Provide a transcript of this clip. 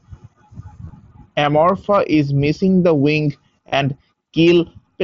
"Amorpha" is missing the wing and keel